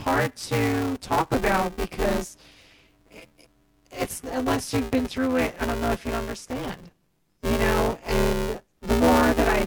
hard to talk about because it's unless you've been through it i don't know if you'd understand you know and the more that i